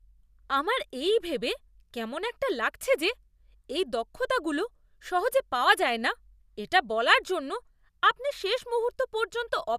আমার এই ভেবে কেমন একটা লাগছে যে এই দক্ষতাগুলো সহজে পাওয়া যায় না এটা বলার জন্য আপনি শেষ মুহূর্ত পর্যন্ত